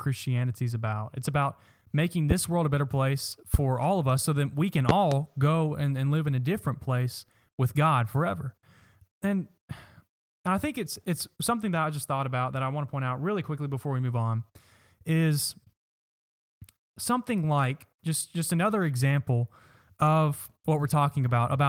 Christianity is about. It's about making this world a better place for all of us so that we can all go and, and live in a different place with God forever. And and I think it's it's something that I just thought about that I want to point out really quickly before we move on is something like just just another example of what we're talking about about